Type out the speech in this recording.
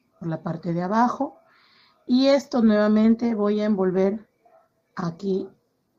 por la parte de abajo. Y esto nuevamente voy a envolver aquí.